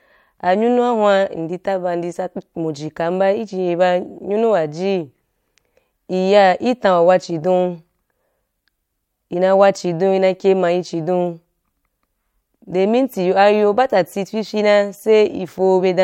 anyunun indi taba muji kam ba tsaka muji kam ba i ji ye ba anyunu aji in ya ki tan wa waa chidon i na ri kye ma yi chidon nde minti ayo batali fyifyi numa sai i foo bye